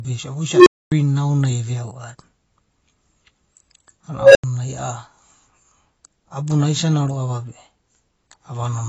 anai voisania green aonai eve auva. a’anana ounanai abuna a’anana aisania roa’va a’anana avanonoa